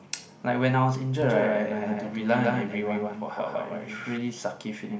like when I was injured right and I had to rely and everyone for help right it's really sucky feeling